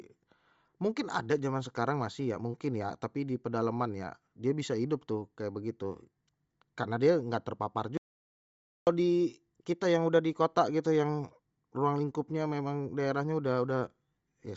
mungkin ada zaman sekarang masih ya mungkin ya tapi di pedalaman ya dia bisa hidup tuh kayak begitu karena dia nggak terpapar juga, di kita yang udah di kota gitu yang ruang lingkupnya memang daerahnya udah udah ya